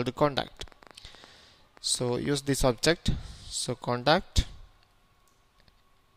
contact. So use this object. So contact